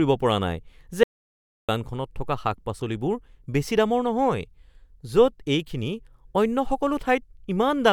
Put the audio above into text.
কৰিব পৰা নাই যে দোকানখনত থকা শাক-পাচলিবোৰ বেছি দামৰ নহয় য'ত এইখিনি অন্য সকলো ঠাইত ইমান